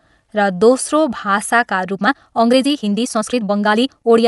र दोस्रो भाषाका रूपमा अङ्ग्रेजी, हिन्दी, संस्कृत, बङ्गाली, ओडिया